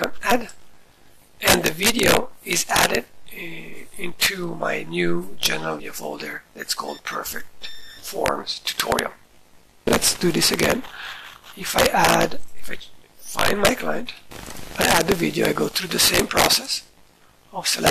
on add and the video is added eh, into my new general video folder that's called perfect forms tutorial let's do this again if I add if I find my client, I add the video, I go through the same process of selecting